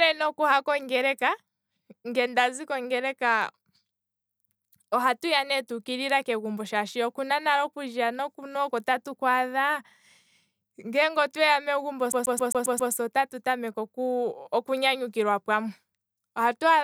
ne okuha kongeleka, nge ndazi kongeleka ohatu ya ngaa tuukilila kegumbo shaashi okulya nokunwa oko tatu kwaadha, ngeenge otweya megumbo se otatu tameke okunyanyukilwa pamwe, ohatu